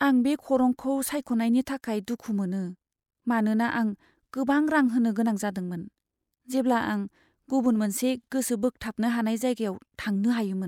आं बे खरंखौ सायख'नायनि थाखाय दुखु मोनो, मानोना आं गोबां रां होनो गोनां जादोंमोन, जेब्ला आं गुबुन मोनसे गोसो बोगथाबनो हानाय जायगायाव थांनो हायोमोन।